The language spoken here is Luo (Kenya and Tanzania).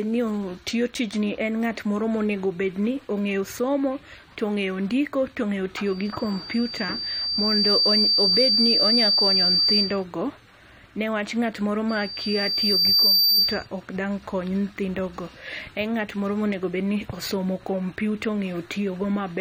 bed ni o tiyo tijni e ng'at moro monego bed ni ong'eyo somo, tong'eyo ndiko tong'eyo tiyo gi komputa mondo obed ni onya konyo nyithindo go, niwach ng'at moro ma kia tiyo gi komputa ok dang' kony nythindo go. En ng'at moro monego bed ni osomo komputa ong'eyo tiyo go maber.